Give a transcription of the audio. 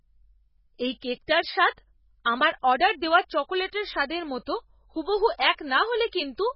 এই কেকটার স্বাদ আমার অর্ডার দেওয়া চকোলেটের স্বাদের মতো হুবহু এক না হলে কিন্তু